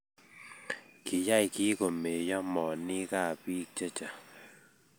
kiyai kii komeyo moonikab biik che chang'